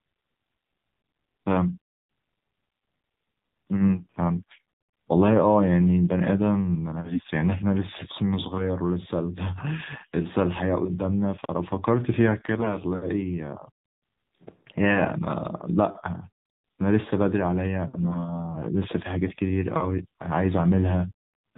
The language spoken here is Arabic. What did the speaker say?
فاهم امم فاهم والله اه يعني البني ادم لسه يعني احنا لسه في سن صغير ولسه ال... لسه الحياة قدامنا فلو فكرت فيها كده هتلاقي يا انا لا انا لسه بدري عليا انا لسه في حاجات كتير قوي عايز اعملها